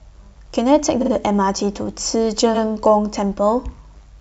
Can I Take The M R T to Ci Zheng Gong Temple